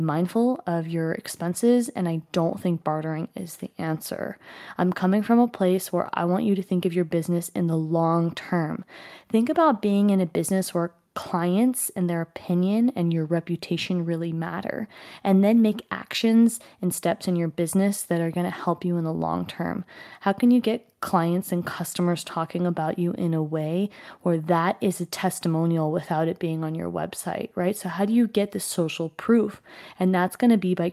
mindful of your expenses. And I don't think bartering is the answer. I'm coming from a place where I want you to think of your business in the long term. Think about being in a business where clients and their opinion and your reputation really matter. And then make actions and steps in your business that are going to help you in the long term. How can you get clients and customers talking about you in a way where that is a testimonial without it being on your website, right? So, how do you get the social proof? And that's going to be by